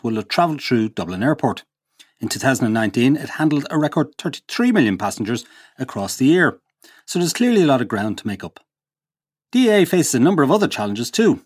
will have travelled through Dublin Airport. In 2019, it handled a record 33 million passengers across the year. So there's clearly a lot of ground to make up. DAA faces a number of other challenges too.